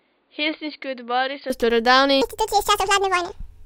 Helsinški odbori so starodavne institucije iz časov hladne vojne.